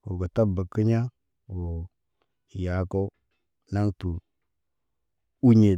wo batan bab kiɲa, woo, yaako naŋg tu. Uɲe